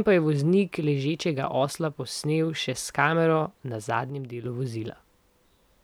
pa je voznik ležečega osla posnel še s kamero na zadnjem delu vozila.